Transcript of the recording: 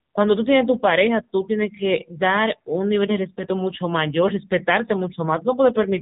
Cuando tú tienes tu pareja, tú tienes que dar un nivel de respeto mucho mayor, respetarte mucho más. Tú no puedes permitir